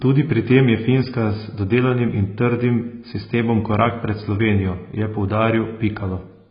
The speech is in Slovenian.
Tudi pri tem je Finska z dodelanim in trdim sistemom korak pred Slovenijo, je poudaril Pikalo.